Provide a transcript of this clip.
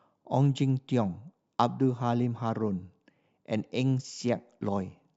Ong Jin Teong Abdul Halim Haron and Eng Siak Loy